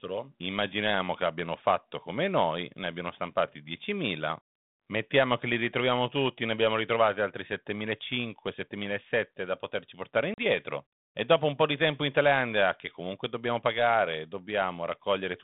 immaginiamo che abbiano fatto come noi, ne abbiano stampati 10.000, mettiamo che li ritroviamo tutti, ne abbiamo ritrovati altri 7.500, 7.700 da poterci portare indietro, e dopo un po' di tempo in Thailandia, che comunque dobbiamo pagare, dobbiamo raccogliere